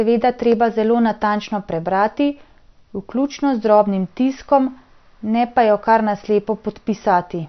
seveda treba zelo natančno prebrati, vključno z drobnim tiskom, ne pa jo kar na slepo podpisati.